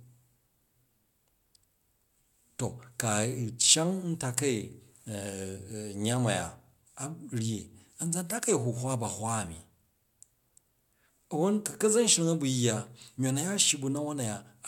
to ka cyang ntakai myam a̱ya, a ryyi a̱nzan takai a̱huhra ba hwa a̱mi, a̱wom ku ka̱zan shring a bu̱ yya nyon a̱ ya shyi nbu na̱won a̱ya a